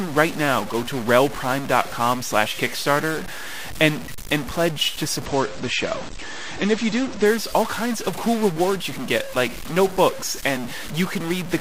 right now go to relprime.com slash Kickstarter and and pledge to support the show. And if you do, there's all kinds of cool rewards you can get, like notebooks, and you can read the